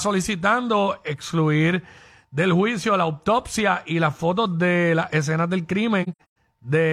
solicitando excluir del juicio la autopsia y las fotos de las escenas del crimen